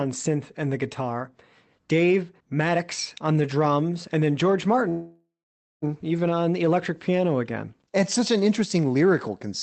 on synth and the guitar, Dave Mattacks on the drums, and then George Martin even on the electric piano again. It's such an interesting lyrical